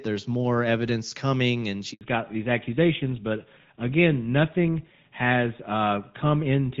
There's more evidence coming, and she's got these accusations, but again, nothing has uh, come